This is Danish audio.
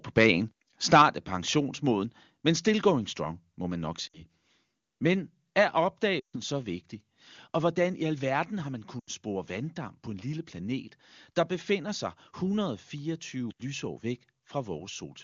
på bagen snart er pensionsmoden, men still going strong, må man nok sige. Men er opdagelsen så vigtig? Og hvordan i alverden har man kunnet spore vanddamp på en lille planet, der befinder sig 124 lysår væk fra vores solsystem?